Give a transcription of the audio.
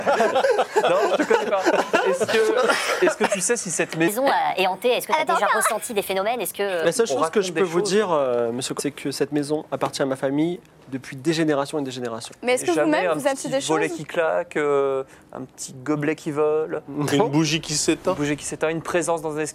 je connais pas. Est-ce que, tu sais si cette maison euh, est hantée Est-ce que ah, tu as bah, déjà ressenti des phénomènes Est-ce que La seule chose que je peux vous dire, euh, Monsieur c'est que cette maison appartient à ma famille, depuis des générations et des générations. Mais est-ce que vous-même, vous senti des choses Un volet qui claque, euh, un petit gobelet qui vole. Une bougie qui s'éteint Une bougie qui s'éteint, une présence dans un